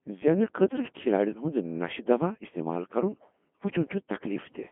زیننہٕ خٲطرٕ کھلاڈین ہُند نشہ دوا استعمال کرن وٗچھُن چھ تکلیف دہ۔